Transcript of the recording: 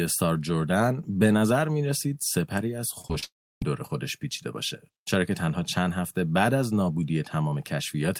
استار جوردن به نظر می رسید سپری از خوشبینی دور خودش پیچیده باشه چرا که تنها چند هفته بعد از نابودی تمام کشفیاتش